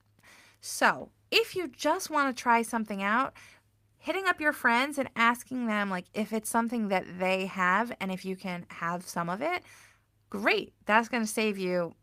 So, if you just want to try something out, hitting up your friends and asking them like if it's something that they have and if you can have some of it, great. That's going to save you